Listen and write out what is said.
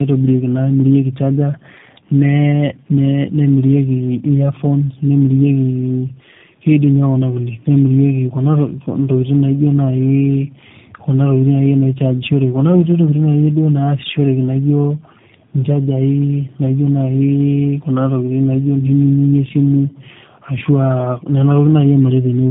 naijo naaji